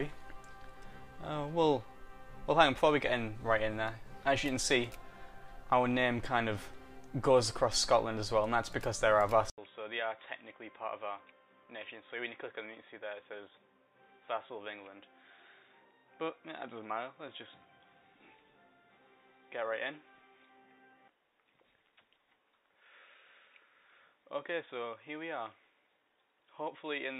Uh, well, well hang on, before we get in right in there, as you can see, our name kind of goes across Scotland as well, and that's because they're our vassals, so they are technically part of our nation. So when you click on them, you can see there it says Vassal of England. But yeah, that doesn't matter, let's just get right in. Okay, so here we are hopefully